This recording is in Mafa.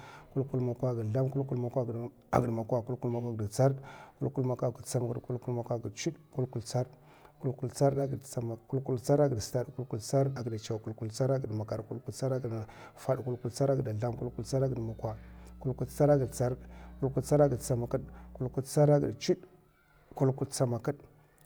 Kulkul mokwa gida zlam, kulkul mokwa gida mokwa kulkul mokwa gida tsarrd, kulkul mokwa gida stamkid, kulkul mokwa gida chudè, kulkul tsarrd. kulkul tsarrd a gid stad, kulkul tsarrd a gid chaw, kulkul tsarrd a gid makar, kulkul tsarrd a gid fad, kulkul tsarrd a gid zlam, kulkul tsarrd a gid mokwa, kulkul tsarrd a gid tsarrd kulkul tsarrd a gid tsamakid, kulkul tsarrd a gid chudè. kulkul tsamakid.